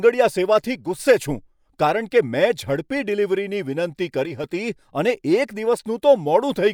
આંગડિયા સેવાથી ગુસ્સે છું. કારણ કે મેં ઝડપી ડિલિવરીની વિનંતી કરી હતી, અને એક દિવસનું તો મોડું થઈ